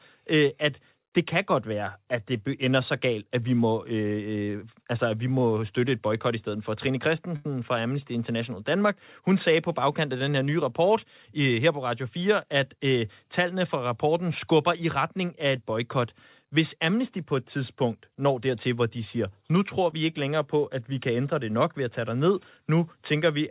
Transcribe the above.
øh, at det kan godt være, at det ender så galt, at vi må, øh, øh, altså, at vi må støtte et boykot i stedet for. Trine Christensen fra Amnesty International Danmark, hun sagde på bagkant af den her nye rapport øh, her på Radio 4, at øh, tallene fra rapporten skubber i retning af et boykot. Hvis Amnesty på et tidspunkt når dertil, hvor de siger, nu tror vi ikke længere på, at vi kan ændre det nok ved at tage dig ned, nu tænker vi,